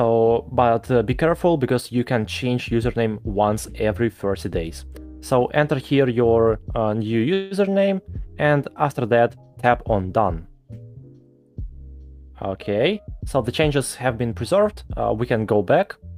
So, but uh, be careful because you can change username once every 30 days. So enter here your uh, new username and after that tap on done. Okay, so the changes have been preserved. Uh, we can go back